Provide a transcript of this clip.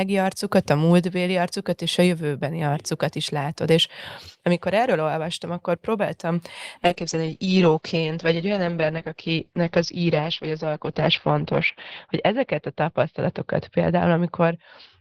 arcukat, a múltbéli arcukat, és a jövőbeni arcukat is látod. És amikor erről olvastam, akkor próbáltam elképzelni, hogy íróként, vagy egy olyan embernek, akinek az írás vagy az alkotás fontos, hogy ezeket a tapasztalatokat például, amikor